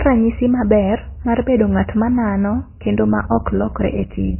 ranyisi maber mar bedo ng'at ma nano kendo ma ok lokre e tije.